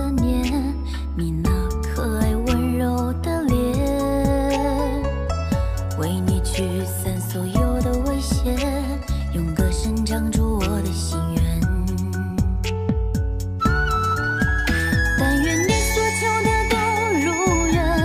念，你呢？散所有的危险，用歌声唱出我的心愿。但愿你所求的都如愿，